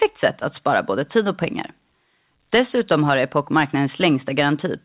sätt att spara både tid och pengar. Dessutom har Epoch marknadens längsta garanti